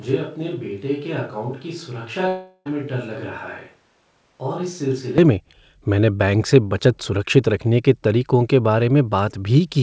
अपने बेटे के अकाउंट की सुरक्षा में डर लग रहा है और इस सिलसिले में मैंने बैंक से बचत सुरक्षित रखने के तरीकों के बारे में बात भी की